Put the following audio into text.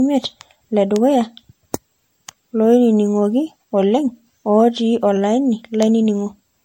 imiet le dukuya loinining'oki oleng' otii olaini laininig'o